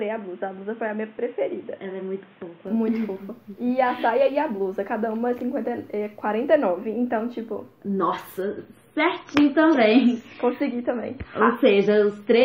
a blusa. A blusa foi a minha preferida. Ela é muito fofa. Muito fofa. E a saia e a blusa, cada uma é, 50, é 49. Então, tipo. Nossa! Certinho também. Consegui também. Ou ah. seja, os três